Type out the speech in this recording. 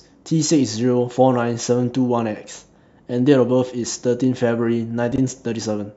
T six Zero four nine seven two one X and Date of birth IS thirteen February nineteen thirty seven